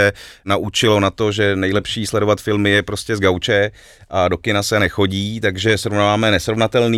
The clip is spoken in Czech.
naučilo na to, že nejlepší sledovat filmy je prostě z gauče a do kina se nechodí, takže srovnáváme nesrovnatelný,